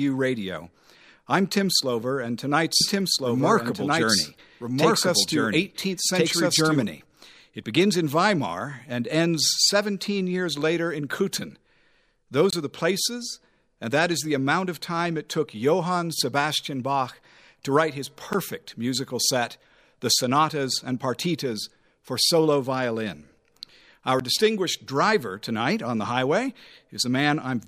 Radio. I'm Tim Slover, and tonight's remarkable journey takes us to 18th century Germany. It begins in Weimar and ends 17 years later in Köthen. Those are the places, and that is the amount of time it took Johann Sebastian Bach to write his perfect musical set, the sonatas and partitas for solo violin. Our distinguished driver tonight on the highway is a man I'm